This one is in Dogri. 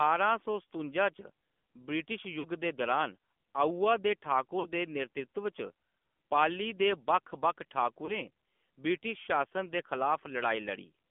ठारांं सौ सतासीं च ब्रिटिश जुग दे दुरान, आउवा दे ठाकुर दे नेतृत्व च पाली दे बक्ख-बक्ख ठाकुरें ब्रिटिश शासन दे खलाफ लड़ाई लड़ी।